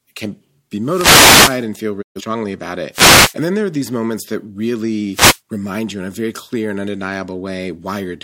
can be motivated by it and feel really strongly about it. And then there are these moments that really remind you in a very clear and undeniable way why you're